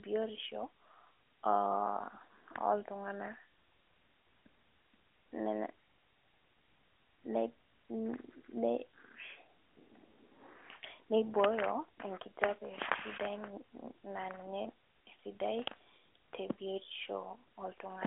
biotisho aah ooltunganak neibooyo enkijape sidai naa ninye esidai te biotisho ooltunganak